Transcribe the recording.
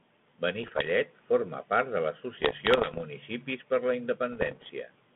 Benifallet Forma part de l'Associació de Municipis per la Independència.